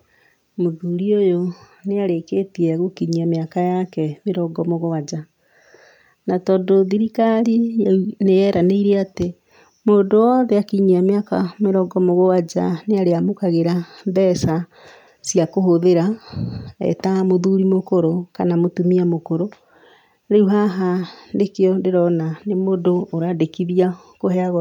Mũthuri ũyũ nĩarĩkĩtie gũkinyia mĩaka yake mĩrongo mũgwanja, na tondũ thirikari nĩyeranĩire atĩ mũndũ wothe akinyĩa mĩaka mĩrongo mũgwanja nĩarĩamũkagĩra mbeca cia kũhũthĩra eta mũthuri mũkũrũ kana mũtumia mũkũru. Rĩu haha nĩkĩo ndĩrona nĩ mũndũ ũrandĩkithia kũheagwo